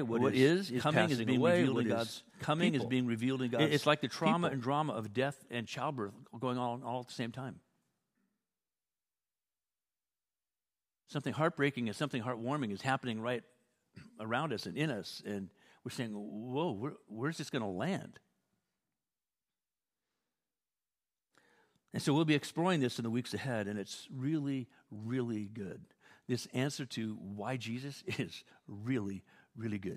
What is, is passing away. What is coming is being revealed in God's people. It's like the trauma and drama of death and childbirth going on all at the same time. Something heartbreaking and something heartwarming is happening right around us and in us, and we're saying, Whoa, where, where's this going to land? And so we'll be exploring this in the weeks ahead, and it's really, really good. This answer to why Jesus is really, really good.